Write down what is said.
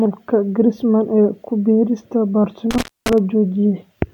Maamulka Griezmann ee ku biirista Barcelona loo joojiyay?